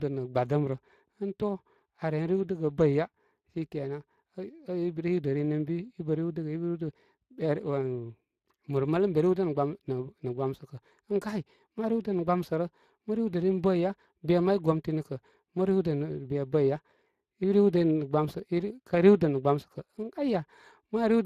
nə' gbadəm rə ə to an riwdogə nə bəya. Shikena i riwdərin ən bi i bə riwdəgə, i bā riwdəgə ber wan inni murməl ən beriwdə nə gbasə kə ən kay ma riwdə nə gbasə rə, mə riwdə rin bəya be may gomtə nikə' mə riwdənə be bəya i riwdə nə gbamsə kə riwdə nə gbamsə kə ən aya ma riwdə